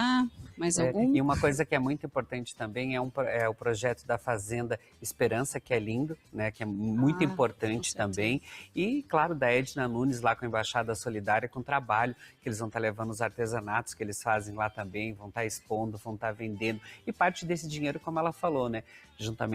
mais é, algum? E uma coisa que é muito importante também é, um, é o projeto da Fazenda Esperança, que é lindo, né? Que é muito ah, importante também. E, claro, da Edna Nunes lá com a Embaixada Solidária, com o trabalho que eles vão estar tá levando os artesanatos que eles fazem lá também, vão estar tá expondo, vão estar tá vendendo. E parte desse dinheiro, como ela falou, né? Juntamente